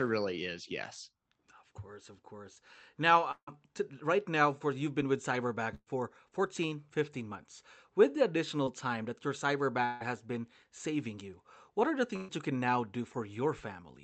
really is yes course, of course. Now, um, t- right now, for you've been with Cyberbacker for 14, 15 months. With the additional time that your Cyberbacker has been saving you, what are the things that you can now do for your family,